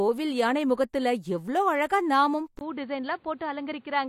கோவில் யானை முகத்துல, எவ்ளோ அழகான நாமம், பூ டிசைன்லாம் போட்டு அலங்கரிக்கறாங்களே..